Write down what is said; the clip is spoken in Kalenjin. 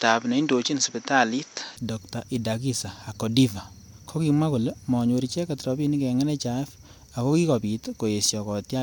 ab neindojin sipitalit Dr.Idagiza Akodiva kokimwa kole manyor icheket robinik eng NHIF akokibit koesho kotyach